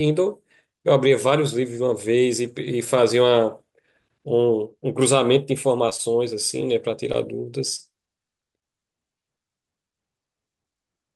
Kindle, eu abria vários livros de uma vez e, e fazia uma, um, um cruzamento de informações, assim, né, para tirar dúvidas.